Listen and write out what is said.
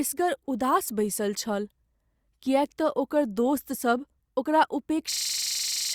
एसगर उदास बैसल छल, कियैक तँ ओकर दोस्तसभ ओकरा उपेक्षित